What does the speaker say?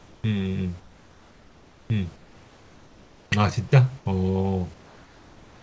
음, 음, 음. 아, 진짜? 어,